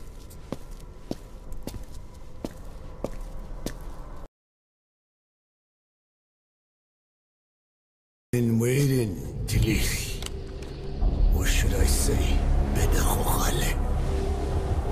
been waiting, Tilich. What should I say, Bedachochale?